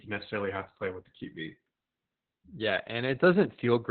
you necessarily have to play with the QB. Yeah, and it doesn't feel